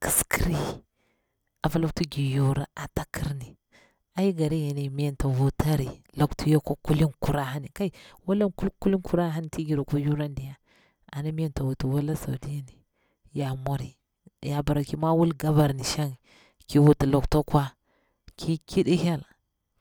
kis kiri apaa laku ta gir yura a ta kir, ai gari yini mi yata wu tari laku nati yakwa kulin kura ni, kai wani ko kulin kurani ti ngir kwa yura ni ana mi yarta wuti wala tsa diya ya mwari, ya bara ku mwa wul gabar ni shang, ki wuti lakuta kwang ki kidi hyel